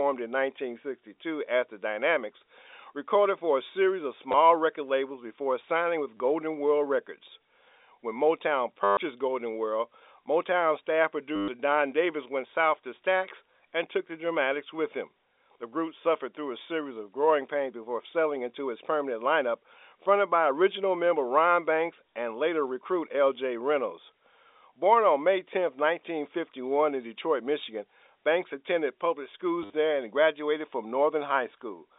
in 1962 as the Dynamics, recorded for a series of small record labels before signing with Golden World Records. When Motown purchased Golden World, Motown staff producer Don Davis went south to Stax and took the Dramatics with him. The group suffered through a series of growing pains before settling into its permanent lineup, fronted by original member Ron Banks and later recruit L.J. Reynolds. Born on May 10, 1951, in Detroit, Michigan, Banks attended public schools there and graduated from Northern High School.